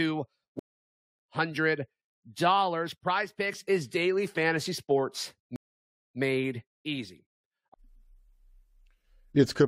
to Prize Picks is daily fantasy sports made easy. It's